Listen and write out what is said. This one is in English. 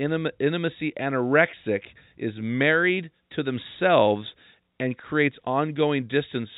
intimacy anorexic is married to themselves and creates ongoing distance